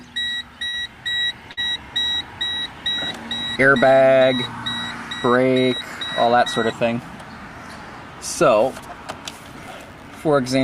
Airbag, brake, all that sort of thing. So, for